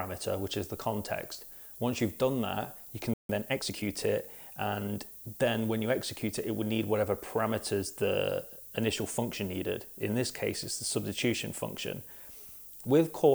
parameter, which is the context. Once you've done that, you can then execute it. And then when you execute it, it will need whatever parameters the initial function needed. In this case, it's the substitution function. With call